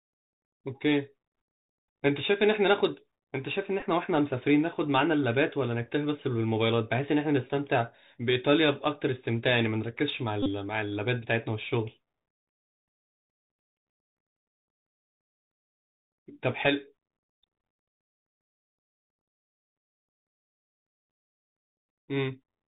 اوكي انت شايف ان احنا ناخد انت شايف ان احنا واحنا مسافرين ناخد معانا اللابات ولا نكتفي بس بالموبايلات بحيث ان احنا نستمتع بايطاليا باكتر استمتاع يعني ما نركزش مع ال... مع اللابات بتاعتنا والشغل طب حلو امم